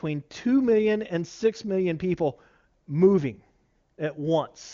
between 2 million and 6 million people moving at once.